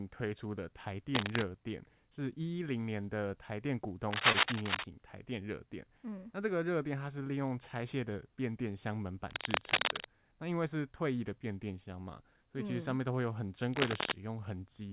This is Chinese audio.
推出的台电热电，是一一零年的台电股东会纪念品。台电热电，嗯，那这个热电它是利用拆卸的变电箱门板制成的。那因为是退役的变电箱嘛。所以其实上面都会有很珍贵的使用痕迹，